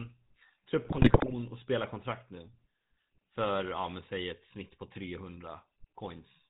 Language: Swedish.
truppkondition och spela kontrakt nu. För, ja men säg ett snitt på 300 coins